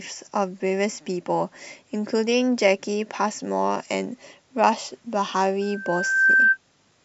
of various people including Jacki Passmore and Rash Behari Bose